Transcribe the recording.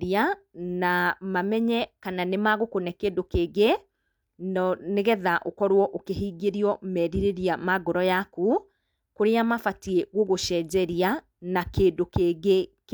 na mamenye kana nĩ magũkũne kĩndũ kĩngĩ, nĩgetha ũkorwo ũkĩhingĩrio meririrĩa ma ngoro yakũ kũrĩa mabatiĩ gũgũcenjeria na kĩndũ kĩngĩ